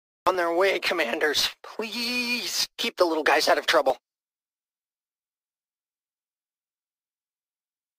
their way, Commanders. Please keep the little guys out of trouble.